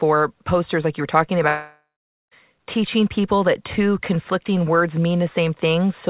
posters like you were talking about? teaching people that two conflicting words mean the same thing so